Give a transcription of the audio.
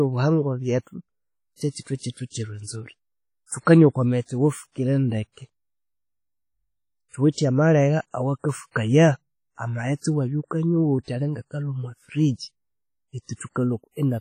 ebyobuhangwa bethu kyekithwa kyethu kyerwenzori thukanywa okwa mayetse owa fukire ndeke thuwithe amalegha owakafukaya amaghetse yiwabya wukanywa wuthi alinga akalhwa omwa firigyi bethu thukalhwa yinakalhwa